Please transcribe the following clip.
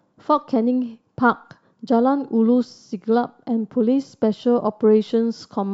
Fort Canning Park Jalan Ulu Siglap and Police Special Operations